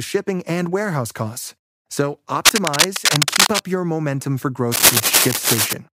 shipping and warehouse costs. So optimize and keep up your momentum for growth with ShipStation.